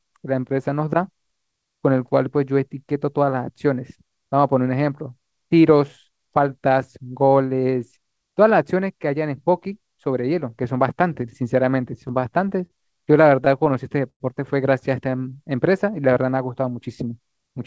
que la empresa nos da con el cual pues yo etiqueto todas las acciones. Vamos a poner un ejemplo. Tiros, faltas, goles, todas las acciones que hayan en hockey sobre hielo, que son bastantes, sinceramente, son bastantes. Yo la verdad conocí este deporte fue gracias a esta em- empresa y la verdad me ha gustado muchísimo,